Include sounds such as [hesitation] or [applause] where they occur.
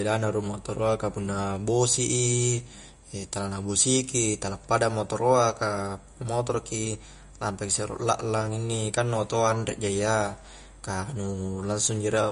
beda na rung motoro a ka punna bosi i [hesitation] tala na bosi ki, tala pada motoroa ka motoro ki lampa ki isse rolo laklang inni, kang otoa anre ja iya ka nu langsung ji riek